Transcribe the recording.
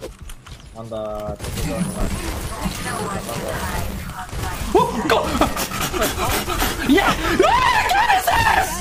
On the... On the left. No one can hide. Woo! Go! yeah! Ah,